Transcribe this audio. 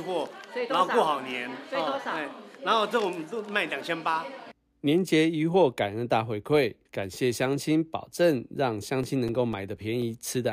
货，然后过好年，啊，然后这我们都卖两千八。年节渔获感恩大回馈，感谢乡亲，保证让乡亲能够买的便宜，吃的